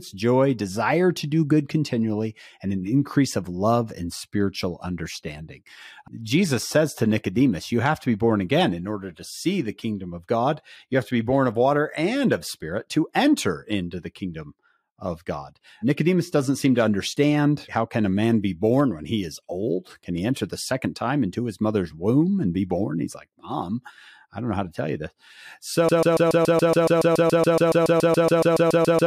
joy, desire to do good continually, and an increase of love and spiritual understanding. Jesus says to Nicodemus, You have to be born again in order to see the kingdom of God. You have to be born of water and of spirit to enter into the kingdom of God. Nicodemus doesn't seem to understand how can a man be born when he is old? Can he enter the second time into his mother's womb and be born? He's like, "Mom, I don't know how to tell you this." So